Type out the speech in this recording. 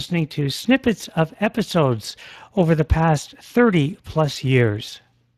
listening to snippets of episodes over the past 30 plus years.